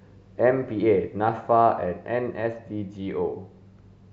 M P A NAFA and N S D G O